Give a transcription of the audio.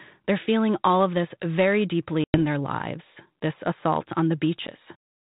They're feeling all of this very deeply in their lives, this assault on the beaches.